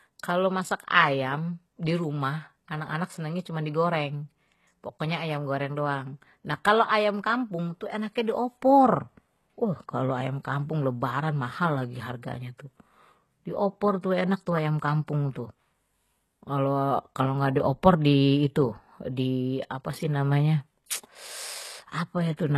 kalau masak ayam di rumah anak-anak senangnya cuma digoreng pokoknya ayam goreng doang nah kalau ayam kampung itu enaknya di opor kalau ayam kampung lebaran mahal lagi harganye tuh di opor tuh enak tuh ayam kampung tuh kalau kalau enggak dioper di itu di apa sih namanya apa ya tuh